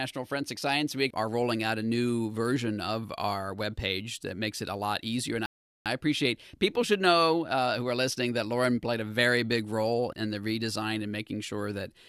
National Forensic Science Week, are rolling out a new version of our webpage that makes it a lot easier. And I appreciate people should know uh, who are listening that Lauren played a very big role in the redesign and making sure that